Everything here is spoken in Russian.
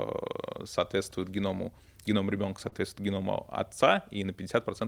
э, соответствует геному, геном ребенка соответствует геному отца и на 50%